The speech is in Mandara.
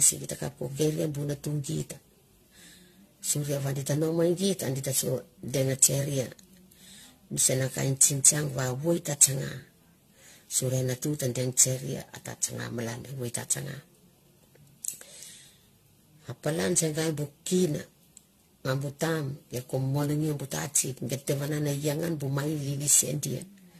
geit takap ko keri bu natu geit suria va geit ta nome geit a geit ta deng tseria bu sara kain tsingtsang va evoi ta tsanga, suria e natu ta deng tseria a ta tsanga malan evoi ta tsanga. A palan se gai bu kina ma bi tam gai ko mon gei bu tatsik geit te vanane ai ngan bu mai lili se dia.